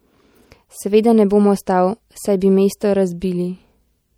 Seveda ne bom ostal, saj bi mesto razbili!